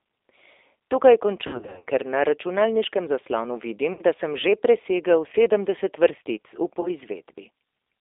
Tukaj končujem, ker na računalniškem zaslonu vidim, da sem že presegel sedemdeset vrstic v poizvedbi.